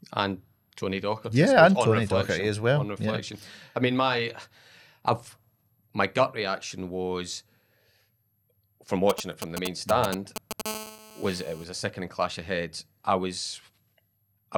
and Tony Docherty. Yeah, and Tony Docherty as well. On reflection, yeah. I mean, my I've my gut reaction was from watching it from the main stand yeah. was it was a sickening clash of heads. I was I